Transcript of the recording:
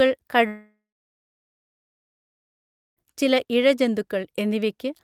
ചില ഇഴജന്തുക്കൾ എന്നിവയ്ക്ക്